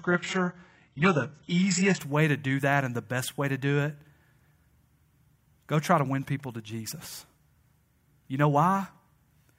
scripture, you know the easiest way to do that and the best way to do it? Go try to win people to Jesus. You know why?